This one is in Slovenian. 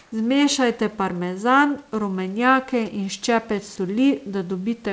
Zmešajte parmezan, rumenjake in ščepec soli, da dobite